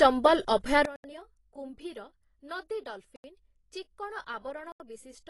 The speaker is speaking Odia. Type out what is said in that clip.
ଚମ୍ବଲ ଅଭୟାରଣ୍ୟ କୁମ୍ଭୀର, ନଦୀ ଡଲଫିନ୍‌, ଚିକ୍କଣ ଆବରଣ ବିଶିଷ୍ଟ